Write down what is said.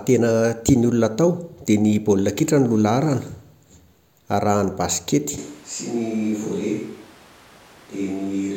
tian'ny olona hatao, dia ny baolina kitra no lohalaharana. Arahan'ny baskety sy ny volley dia ny